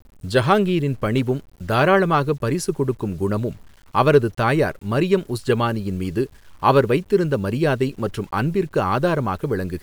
ஜஹாங்கீரின் பணிவும் தாராளமாகப் பரிசு கொடுக்கும் குணமமும் அவரது தாயார் மரியம் உஸ் ஜமானியின் மீது அவர் வைத்திருந்த மரியாதை மற்றும் அன்பிற்கு ஆதாரமாக விளங்குகின்றன.